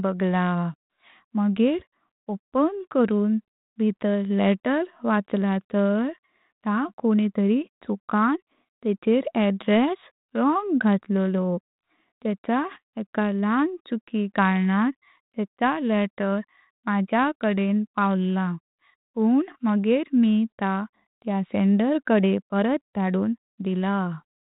बघला, मगेर ओपन करून भितर लेटर वचला तर ता कोणीतरी चुकान तेचेर अ‍ॅड्रेस रॉंग घटललो। तेच एक ल्हान चुकी कारणन तेच लेटर माझा कडेन पावल, पण मगेर मी ता त्या सेंडर काडे परत धडून दिला।